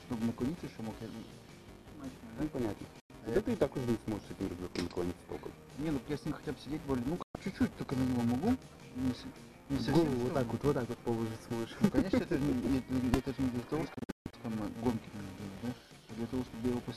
чтобы наклониться еще мог, я Начнем, да? Ну, понятно. А да я... ты и так уже не сможешь с этим рюкзаком наклониться толком. Не, ну я с ним хотя бы сидеть более... Ну как, чуть-чуть только на него могу. Не, не совсем, Голову вот так вот, вот так вот положить сможешь. Ну, конечно, это же не, это же не для того, чтобы допустим, гонки делать, да? А для того, чтобы я его